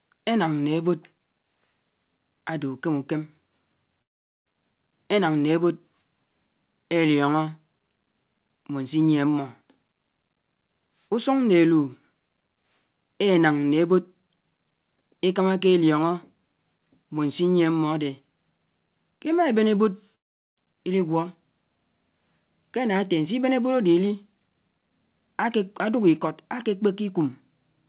Énáñ né ěbòd, ádé ùkém ùkém, énán né ébòd élióñó mbòn siyié ámmó, ùsùñ né élù énáñ né ébòd, ékáméké élióñó mbòn siyié ámmó ádé ké émá ébén ébòd ílígwó kénáté ánsíbén ébòd ádé ilí ádúk íkód ákékpéké íkùm